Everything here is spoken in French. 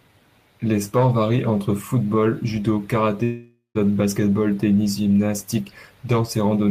Les sports varient entre football, judo, karaté, basket-ball, tennis, gymnastique, danse et randonnée.